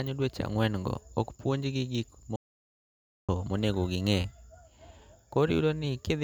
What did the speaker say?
dweche ang'wen go ok puonj gi gik monego ging'e. Koro iyudo ni kidhi